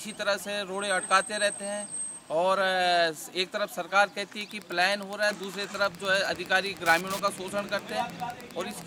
इसी तरह से रोड़े अटकाते रहते हैं और एक तरफ सरकार कहती है कि प्लान हो रहा है दूसरी तरफ जो है अधिकारी ग्रामीणों का शोषण करते हैं और इसकी